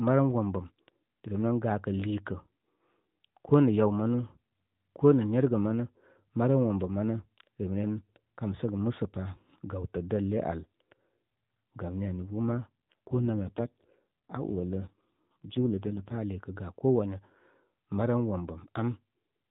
marəm wombəm rem ren gakə liikə ko nə yaw manu, ko nə nergə ma nə, marəm wom bəm manə remren kam səgə musə pa gawtəl dəle al. Gam ni ani, bə má ko namya pat, aa olə jiwlə belə pá li kə ga ko wanya marəm wom bəm am,